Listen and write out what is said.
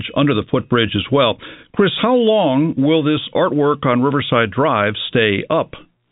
under the footbridge as well. Chris, how long will this artwork on Riverside Drive stay up?